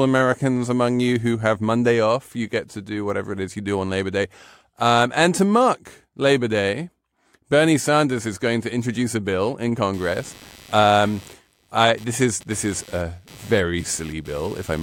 Americans among you who have Monday off. You get to do whatever it is you do on Labor Day. Um, and to mark Labor Day, Bernie Sanders is going to introduce a bill in Congress. Um, I, this is this is a very silly bill, if I